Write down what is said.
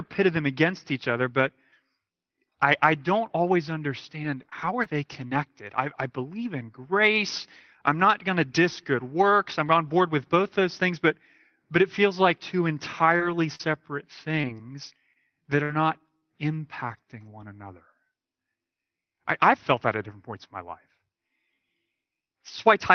pitted them against each other, but I, I don't always understand how are they connected. I, I believe in grace. I'm not going to diss good works. I'm on board with both those things, but, but it feels like two entirely separate things that are not impacting one another. I, I've felt that at different points in my life. This is why